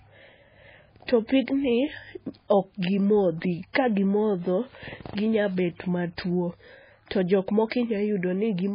To pigni, ok gimodhi. Ka gimodho, ginya bet matuwo, to jok moko inya yudoni